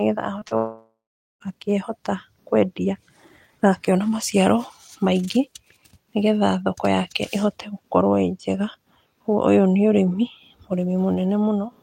nĩgetha ahote akĩhota kwendia na akĩona maciaro maingĩ nĩgetha thoko yake ĩhote gũkorwo ĩnjega, koguo ũyũ nĩ ũrĩmi, ũrĩmi mũnene mũno